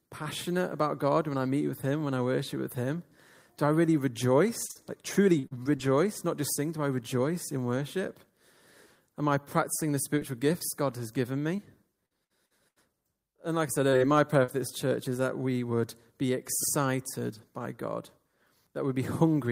passionate about God when I meet with Him, when I worship with Him? Do I really rejoice, like truly rejoice, not just sing? Do I rejoice in worship? Am I practicing the spiritual gifts God has given me? And like I said earlier, my prayer for this church is that we would be excited by God that would be hungry